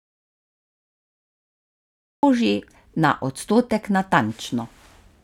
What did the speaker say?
zaokroži na odstotek natančno.